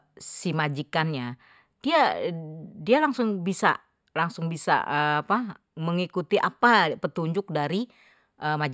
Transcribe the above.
si majikannya, dia langsung bisa langsung bisa, apa mengikuti apa petunjuk dari